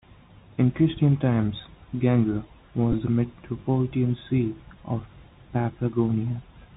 In Christian times, Gangra was the metropolitan see of Paphlagonia.